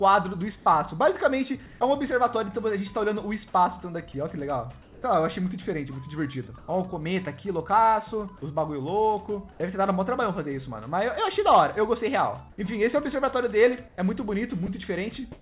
quadro do espaço. Basicamente é um observatório, então a gente está olhando o espaço estando aqui. Ó que legal. Sei lá, eu achei muito diferente, muito divertido. Ó o cometa aqui, loucaço, os bagulho louco. Deve ter dado um bom trabalho fazer isso, mano. Mas eu, eu, achei da hora, eu gostei real. Enfim, esse é o observatório dele. É muito bonito, muito diferente